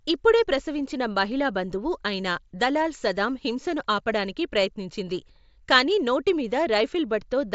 ఇప్పుడే ప్రసవించిన మహిళా బంధువు అయిన దలాల్ సదామ్ హింసను ఆపడానికి ప్రయత్నించింది, కానీ నోటి మీద రైఫిల్ బట్తో